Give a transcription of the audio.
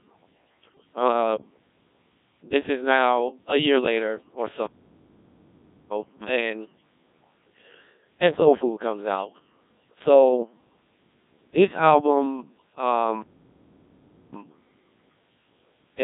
uh this is now a year later or so mm-hmm. and and Soul Food comes out. So this album um